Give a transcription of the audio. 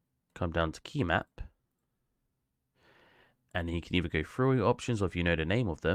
come down to Key Map, and you can either go through all your options or if you know the name of them,